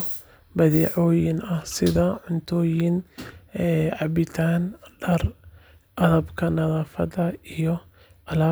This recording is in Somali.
badiceyon ah sidha cuntoyin cabitaan daar qalabka nadafada iyo